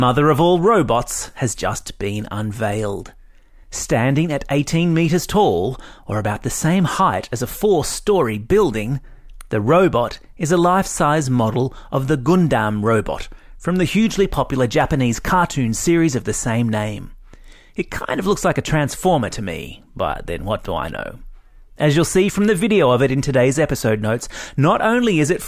mother of all robots has just been unveiled. Standing at 18 metres tall, or about the same height as a four story building, the robot is a life size model of the Gundam robot from the hugely popular Japanese cartoon series of the same name. It kind of looks like a transformer to me, but then what do I know? As you'll see from the video of it in today's episode notes, not only is it